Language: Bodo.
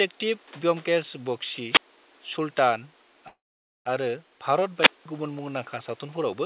डिटेक्टिव ब्य'मकेश बख्शी, सुल्तान आरो भारत गुबुन मुंदांखा सावथुनफोरावबो